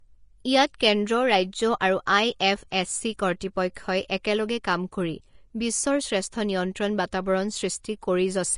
ইয়াত কেন্দ্ৰ, ৰাজ্য আৰু আইএফএছচি কৰ্তৃপক্ষই একেলগে কাম কৰি বিশ্বৰ শ্ৰেষ্ঠ নিয়ন্ত্ৰণ বাতাবৰণ সৃষ্টি কৰিযছে।